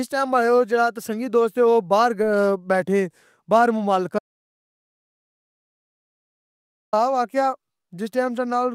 اِس ٹیم ماڑا او جیڑا سنگی دوست اے او باہر بیٹھے، باہر مالکاں واقعہ جِس اساں نال ٹیم